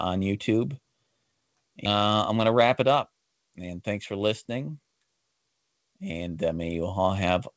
on YouTube. uh, I'm going to wrap it up. And thanks for listening. And uh, may you all have